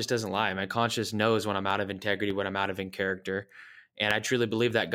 doesn't lie. My conscience knows when I'm out of integrity, when I'm out of in character, and I truly believe that